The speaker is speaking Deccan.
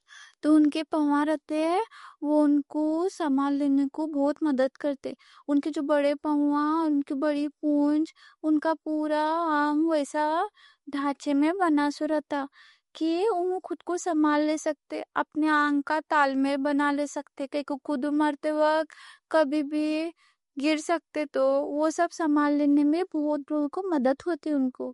تو ان کے پاؤں رہتے، وہ انکوں سامان لینے کو بہت مدد کرتے۔ ان کے جو بڑے پاؤں، ان کی بڑی پونچ، ان کا پورا ویسا ڈھانچے میں بنا ہوتا کہ انہوں خود کو سامان لے سکتے، اپنے تال میں بنا لے سکتے۔ کائیں کوں کودّو مارتے وقت کبھی بھی گر سکتے تو وہ سب سامان لینے میں بہت بہت کو مدد ہوتے انکوں۔